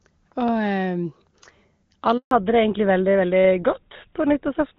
Og alle hadde det egentlig veldig, veldig godt på nyttårsaften.